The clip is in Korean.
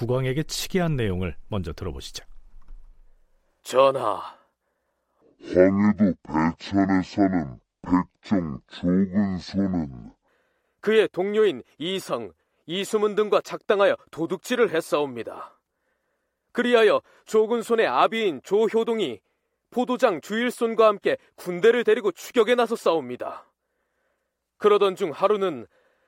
국왕에게 치기한 내용을 먼저 들어보시죠. 전하, 황해도 배천에 사는 백정 조근소는 그의 동료인 이성, 이수문 등과 작당하여 도둑질을 했사옵니다. 그리하여 조근손의 아비인 조효동이 포도장 주일손과 함께 군대를 데리고 추격에 나서 싸웁니다. 그러던 중 하루는